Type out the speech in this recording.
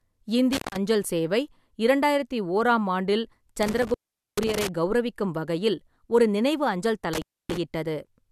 இந்திய அஞ்சல் சேவை இரண்டாயிரத்தி ஓராம் ஆண்டில் கௌரவிக்கும் வகையில் ஒரு நினைவு அஞ்சல்தலையை வெளியிட்டது.